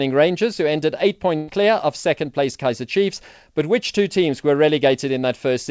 Rangers, who ended eight points clear of second place Kaizer Chiefs. But which two teams were relegated in that first